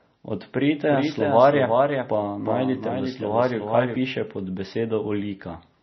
Odprite slovarje pa najdite v slovarju, kaj piše pod besedo olika.